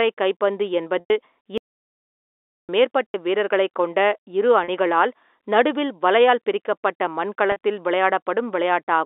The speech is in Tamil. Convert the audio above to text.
கைப்பந்து என்பது மேற்பட்ட வீரர்களைக் கொண்ட இரு அணிகளால், நடுவில் வலையால் பிரிக்கப்பட்ட மண் களத்தில், விளையாடப்படும் விளையாட்டாகும்.